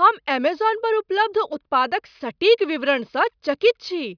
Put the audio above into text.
हम एमेजॉन पर उपलब्ध उत्पादक सटीक विवरणसँ चकित छी।